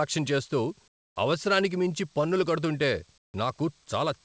నిర్లక్ష్యం చేస్తూ, అవసరానికి మించి పన్నులు కడుతుంటే నాకు చాలా